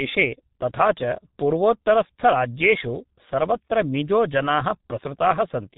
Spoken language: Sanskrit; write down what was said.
तथा च पूर्वोत्तरस्थराज्येषु सर्वत्र मिजोजनाः प्रसृताः सन्ति